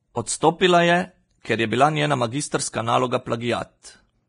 Odstopila je, ker je bila njena magistrska naloga plagiat.